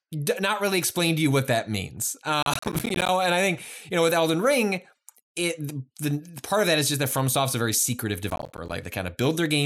d- not really explain to you what that means. Um, you know, and I think you know with Elden Ring, it the, part of that is just that FromSoft's a very secretive developer. Like they kind of build their games